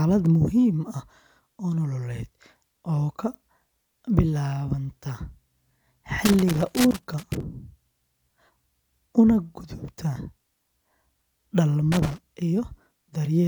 marxalaad muhiim ah oo nololeed oo kabilawataa xiliga urka una gubta xiliga dalmaada iyo daryelka